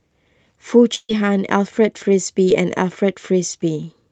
Foo Chee Han Alfred Frisby and Alfred Frisby